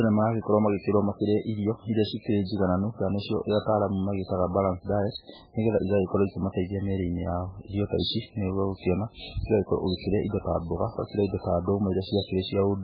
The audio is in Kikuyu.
nĩ maragĩkorwo magĩkĩrwo marĩe irio iria ikĩrĩ njigananu nacio ataramu magĩtaga balanced diet nĩgetha igagĩkorwo ikĩmateithia mĩrĩ-inĩ yao, irio ta ici nĩ ũgũkĩona nĩ ũgũgĩkorwo ũkĩrĩa indo ta mboga, ũgakĩrĩa indo ta ndũma iria ciakĩrĩ cia